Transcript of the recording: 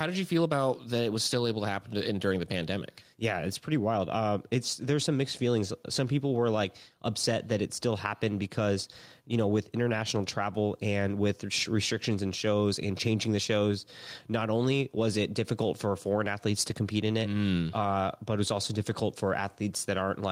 did you feel about that? It was still able to happen to, in, during the pandemic. Yeah, it's pretty wild. Uh, it's there's some mixed feelings. Some people were like upset that it still happened because you know with international travel and with restrictions and shows and changing the shows, not only was it difficult for foreign athletes to compete in it, mm. uh, but it was also difficult for athletes that aren't